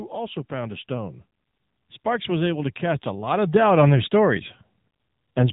also found a stone. Sparks was able to cast a lot of doubt on their stories. And